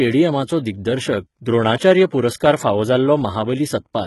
स्टेडियमाचो दिग्दर्शक, द्रोणाचार्य पुरस्कार फावो जाल्लो महाबली सतपाल.